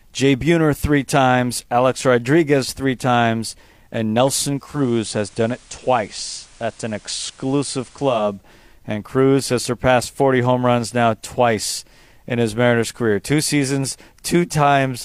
Jay Buhner three times, Alex Rodriguez three times, and Nelson Cruz has done it twice. That's an exclusive club, and Cruz has surpassed 40 home runs now twice in his Mariners career. Two seasons, two times